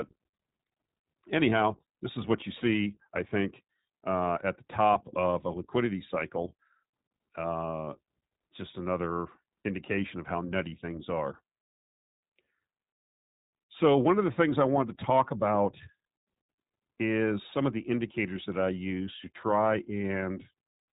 anyhow, this is what you see, I think, uh, at the top of a liquidity cycle. Uh, just another indication of how nutty things are. So, one of the things I wanted to talk about is some of the indicators that I use to try and